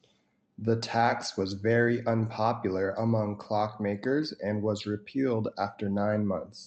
The tax was very unpopular among clockmakers and was repealed after nine months.